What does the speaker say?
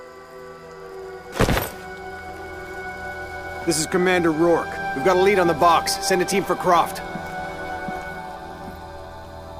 Commander Rourke. We've got a lead on the box. Send a team for Croft.